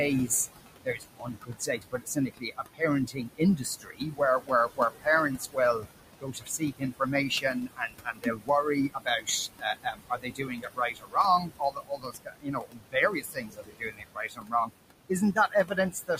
nowadays there's one could say, to put it cynically, a parenting industry where where where parents will go to seek information and and they'll hmm. worry about uh, um, are they doing it right or wrong? All the, all those you know various things are they doing it right and wrong? Isn't that evidence that